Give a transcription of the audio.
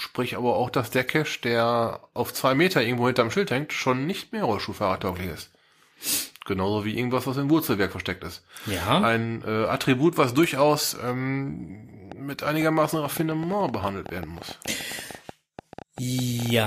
Sprich aber auch, dass der Cache, der auf zwei Meter irgendwo hinterm Schild hängt, schon nicht mehr Rollstuhlfahrer tauglich ist. Genauso wie irgendwas, was im Wurzelwerk versteckt ist. Ja. Ein äh, Attribut, was durchaus ähm, mit einigermaßen Raffinement behandelt werden muss. Ja,